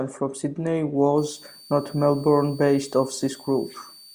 from Sydney, was not Melbourne-based of this group.